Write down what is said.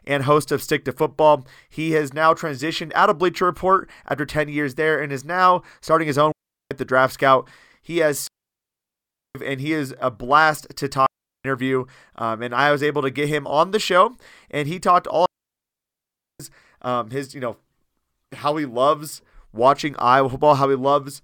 and host of Stick to Football. He has now transitioned out of Bleacher Report after 10 years there and is now starting his own The Draft Scout. He has so and he is a blast to talk interview. Um, and I was able to get him on the show, and he talked all um, his, you know, how he loves watching Iowa football, how he loves